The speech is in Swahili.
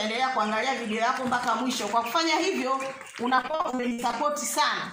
utaendelea kuangalia video yako mpaka mwisho kwa kufanya hivyo unakuwa umenisapoti sana